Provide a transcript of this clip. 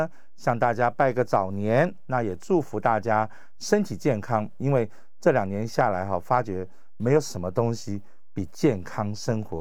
向大家拜个早年，那也祝福大家身体健康。因为这两年下来哈，发觉没有什么东西。比健康生活